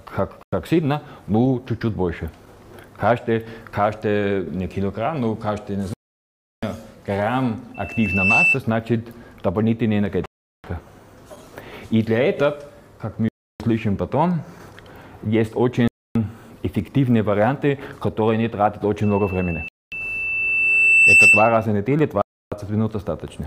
как, как сильно, но ну, чуть-чуть больше. Каждый, каждый не килограмм, но каждый, не знаю, грамм активной массы, значит дополнительная энергетика. И для этого, как мы услышим потом, есть очень эффективные варианты, которые не тратят очень много времени. Это два раза в неделю, 20 минут достаточно.